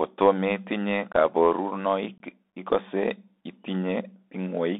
Koto metinye kaborunoik ikosee itinye ting'woik